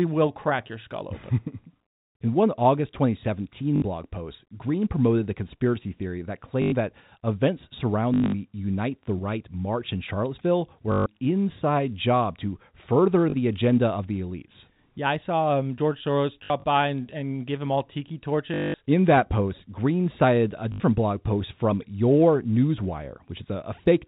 will crack your skull open. In one August 2017 blog post, Greene promoted the conspiracy theory that claimed that events surrounding the Unite the Right march in Charlottesville were inside job to further the agenda of the elites. Yeah, I saw um, George Soros drop by and, and give him all tiki torches. In that post, Greene cited a different blog post from Your Newswire, which is a, a fake